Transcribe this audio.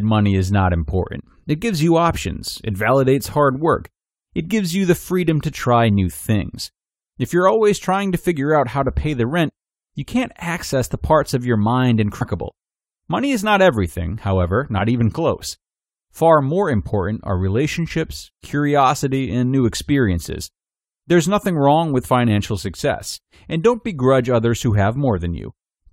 money is not important. It gives you options, it validates hard work, it gives you the freedom to try new things. If you're always trying to figure out how to pay the rent, you can't access the parts of your mind and remarkable. Money is not everything, however, not even close. Far more important are relationships, curiosity, and new experiences. There's nothing wrong with financial success, and don't begrudge others who have more than you.